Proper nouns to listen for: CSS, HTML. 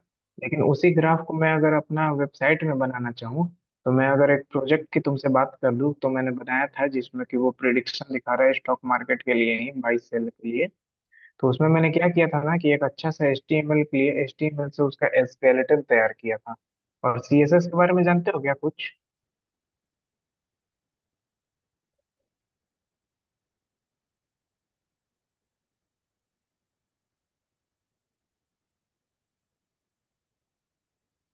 लेकिन उसी ग्राफ को मैं अगर अपना वेबसाइट में बनाना चाहूँ तो मैं अगर एक प्रोजेक्ट की तुमसे बात कर लूँ तो मैंने बनाया था जिसमें कि वो प्रिडिक्शन दिखा रहा है स्टॉक मार्केट के लिए ही बाई सेल के लिए तो उसमें मैंने क्या किया था ना कि एक अच्छा सा एच टी एम एल के लिए एच टी एम एल से उसका स्केलेटन तैयार किया था और सी एस एस के बारे में जानते हो क्या कुछ